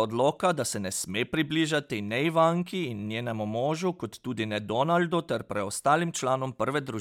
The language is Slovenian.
odloka, da se ne sme približati ne Ivanki in njenemu možu kot tudi ne Donaldu ter preostalim članom prve